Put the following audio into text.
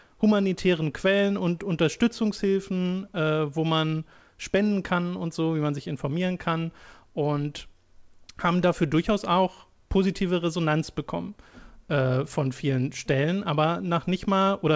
humanitären Quellen und Unterstützungshilfen, äh, wo man spenden kann und so, wie man sich informieren kann und haben dafür durchaus auch positive Resonanz bekommen äh, von vielen Stellen, aber nach nicht mal oder